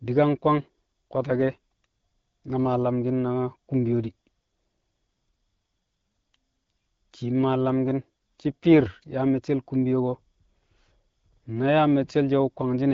Di̱ ka nkwang na kwatake̱ maa lamki̱n na kumbiyo di, shii mmaa lamki̱n, shi̱ fi̱i̱r yaa me̱cce̱l kumyo, ko̱ na yaa me̱cce̱l she̱ wu̱ kwangshi̱n